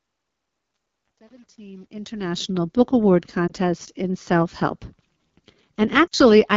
of the 2017 International Book Award Contest in Self Help. And actually, I